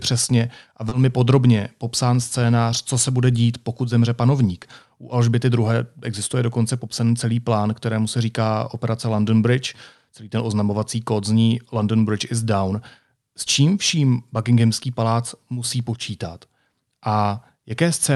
přesně a velmi podrobně popsán scénář, co se bude dít, pokud zemře panovník. U Alžběty druhé existuje dokonce popsaný celý plán, kterému se říká operace London Bridge. Celý ten oznamovací kód zní London Bridge is down. S čím vším Buckinghamský palác musí počítat? A jaké